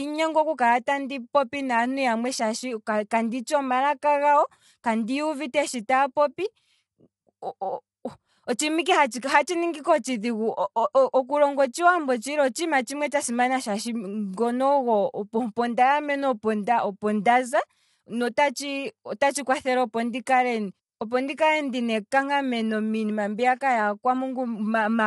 nyengwa oku popya naantu yamwe shaashi kanditshi omalaka gawo, kandi yuuvite sho taapopi, oha tshi ningi ike otshidhigu, okulongwa otshiwambo tshili otshiima tsha simana shaashi ngono ogo, opo nda yamena opo- opo ndaza, nota tshi kwathele opo ndi kale, opo ndi kale ndina ekankameno miinima mbiyaka yaakwampungu, maa